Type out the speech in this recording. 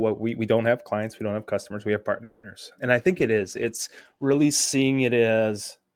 what we, we don't have clients, we don't have customers, we have partners. And I think it is. It's really seeing it as